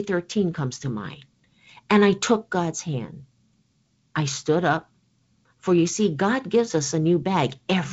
3:13 comes to mind. And I took God's hand. I stood up, for you see, God gives us a new bag every